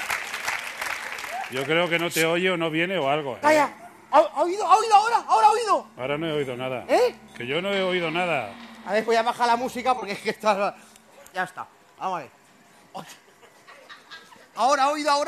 Yo creo que no te oye o no viene o algo. ¿eh? ¿Ha, oído? ¿Ha oído ahora? ¿Ahora ha oído? Ahora no he oído nada. ¿Eh? Que yo no he oído nada. A ver, voy pues a bajar la música porque es que está... Ya está. Vamos a ver. ¿Ahora ha oído ahora?